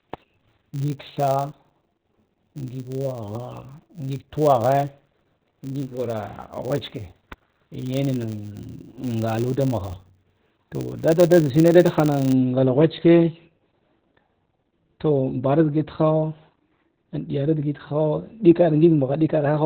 ngig katha ngig wakha ngig twakhe ngig ra wochike, eyenan ngaun da mugha toh, dadda da dak nan ngala wuchki toh, mbaratu gidhu in diyar digit ha dikan ngig nukhu dikan